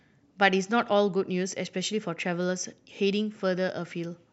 but it's not all good news especially for travellers heading farther afield